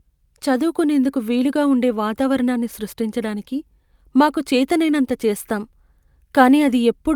చదువుకునేందుకు వీలుగా ఉండే వాతావరణాన్ని సృష్టించటానికి మాకు చేతనైనంత చేస్తాం, కానీ అది ఎప్పుడూ